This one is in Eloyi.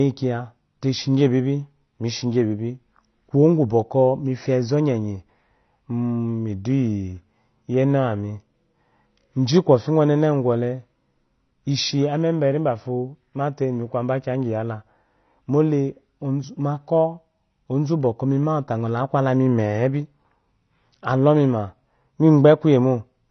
eyi yiyika te shigyebibi mishiebbi kuwo gu bwɔkwɔ mifia ezɔnyenyi midu yi enewami ji kofi gu ɔnene ku gɔle ishi emeben bafo mate mikwaba kiya gyi yala mole ozubaɔ ozubwɔ kwɔ mimante angɔte akulemimebi alomima migbe kuyemo